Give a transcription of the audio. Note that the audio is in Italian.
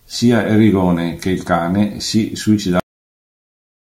Sia Erigone che il cane si suicidarono